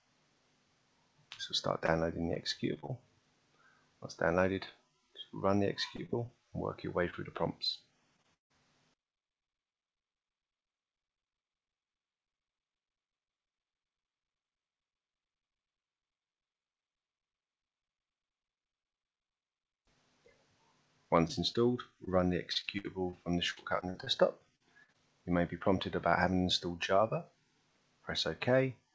So start downloading the executable. Once downloaded, run the executable and work your way through the prompts. Once installed, run the executable from the shortcut on your desktop. You may be prompted about having installed Java press OK,